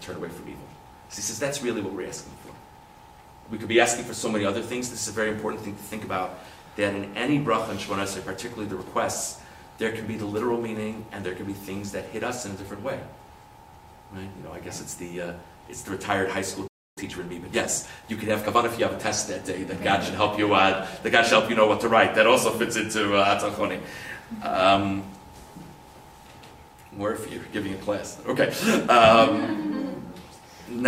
to turn away from evil. So he says that's really what we're asking for. We could be asking for so many other things. This is a very important thing to think about, that in any bracha and shemona particularly the requests, there can be the literal meaning, and there can be things that hit us in a different way. Right? You know, I guess it's the uh, it's the retired high school teacher in me, but yes, you could have kavanah if you have a test that day that God should help you out, uh, that God should help you know what to write. That also fits into uh, atachoni. Um, or if you're giving a class. Okay. Um,